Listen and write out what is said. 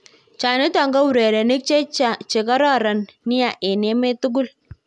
Chanitong ko urerenetaik cheng karon nia eng emet tugul?